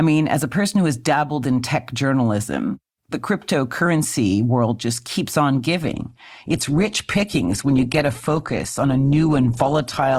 mean, as a person who has dabbled in tech journalism, the cryptocurrency world just keeps on giving. It's rich pickings when you get a focus on a new and volatile